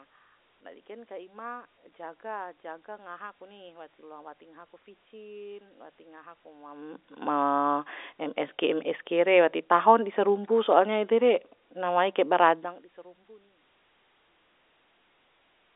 ndadi kain ka ima jaga jaga ngaha ku ni wati loa wati ngaha ku ficin wati ngaha ku ma ma msg msg re wati tahon di sarumbu soalnya ede re na mai kaiba radang di sarumbu ni ti ncihi ncao kaip ba hormon